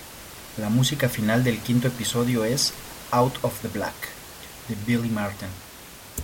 La música final del quinto episodio es "Out of the Black" de Billie Marten.